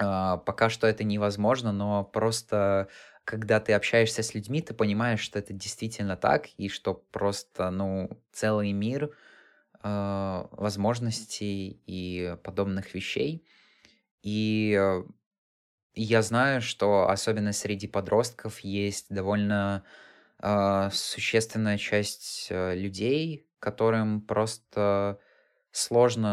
пока что это невозможно, но просто когда ты общаешься с людьми, ты понимаешь, что это действительно так, и что просто, ну, целый мир э, возможностей и подобных вещей. И э, я знаю, что особенно среди подростков есть довольно а, существенная часть э, людей, которым просто сложно